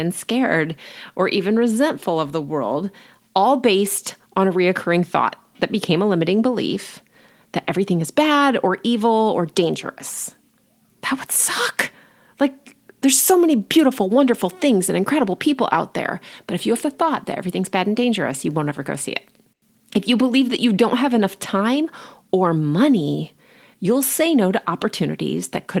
and scared or even resentful of the world, all based on a reoccurring thought that became a limiting belief that everything is bad or evil or dangerous. That would suck. Like, there's so many beautiful, wonderful things and incredible people out there. But if you have the thought that everything's bad and dangerous, you won't ever go see it. If you believe that you don't have enough time or money, you'll say no to opportunities that could